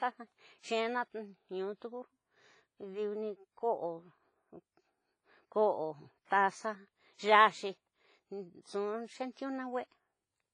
xena diwu tuku diwini koro, koro taxa, yaxi nxu xetiuna we'e